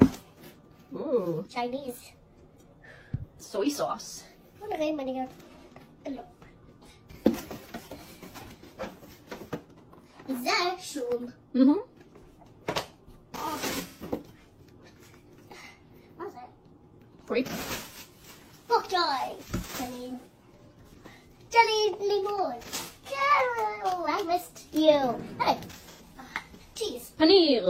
Ooh. Chinese. Soy sauce. Zashum. Mm-hmm. Great boy. Jelly, jelly boy. Jello, I missed you. Hey, cheese. Paneer.